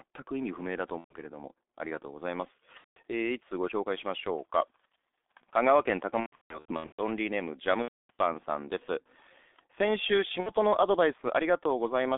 く意味不明だとけれどもありがとうございます、えー、いつご紹介しましょうか香川県高松市にお住まいのロンリーネームジャムパンさんです先週仕事のアドバイスありがとうございま